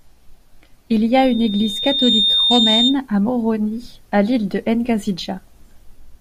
Il y a une église catholique romaine à Moroni, à l'ile de Ngazidja.